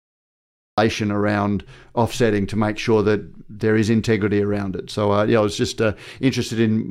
regulation around offsetting to make sure that there is integrity around it. So, uh, yeah, I was just uh, interested in